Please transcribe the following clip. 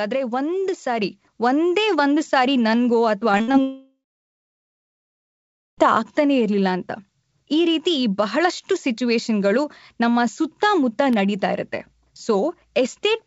ಒಂದು ಸಾರಿ ಒಂದೇ ಒಂದು ಸಾರಿ ನನಗೋ ಅಥವಾ ಅಣ್ಣಂಗೋ ಆಗ್ತಾನೇ ಇರಲಿಲ್ಲ ಅಂತ ಈ ರೀತಿ ಬಹಳಷ್ಟು ಸಿಚುವೇಶನ್ಗಳು ನಮ್ಮ ಸುತ್ತಮುತ್ತ ನಡೀತಾ ಇರುತ್ತೆ ಸೊ ಎಸ್ಟೇಟ್